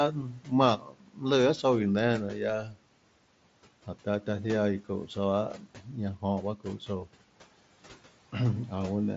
manåã mønâ lùã guiohà tsouã guióå nénâ guiaâ jánhã tiaã tiaã iã çúhå tsouã lahâ ñanã jonhå baâ çuhå tsouã aunå bahâ nénå